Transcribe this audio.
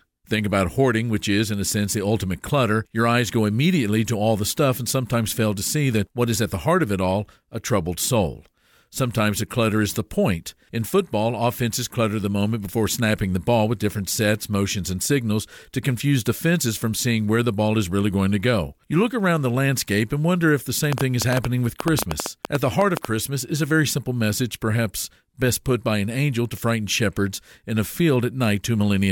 Think about hoarding, which is, in a sense, the ultimate clutter. Your eyes go immediately to all the stuff and sometimes fail to see that what is at the heart of it all, a troubled soul. Sometimes a clutter is the point. In football, offenses clutter the moment before snapping the ball with different sets, motions, and signals to confuse defenses from seeing where the ball is really going to go. You look around the landscape and wonder if the same thing is happening with Christmas. At the heart of Christmas is a very simple message, perhaps best put by an angel to frighten shepherds in a field at night two millennia